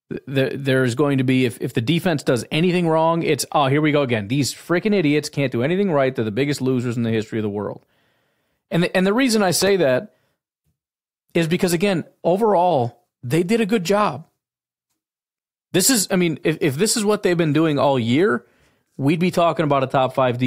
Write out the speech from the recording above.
There is going to be, if, if the defense does anything wrong, it's, oh, here we go again. These freaking idiots can't do anything right. They're the biggest losers in the history of the world. And the, and the reason I say that is because, again, overall, they did a good job. This is, I mean, if, if this is what they've been doing all year, we'd be talking about a top five